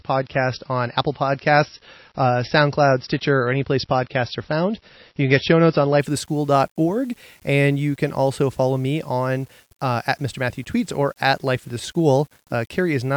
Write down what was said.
podcast on Apple Podcasts, uh, SoundCloud, Stitcher, or any place podcasts are found. You can get show notes on lifeoftheschool.org. And you can also follow me on uh, at Mr. Matthew Tweets or at Life of the School. Uh, Carrie is not